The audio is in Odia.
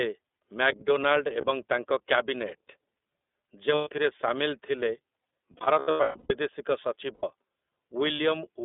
ମ୍ୟାକ୍‌ଡୋନାଲ୍‌ଡ ଏବଂ ତାଙ୍କ କ୍ୟାବିନେଟ୍, ଯେଉଁଥିରେ ସାମିଲ ଥିଲେ ଭାରତ ପାଇଁ ବୈଦେଶିକ ସଚିବ, ୱିଲିୟମ୍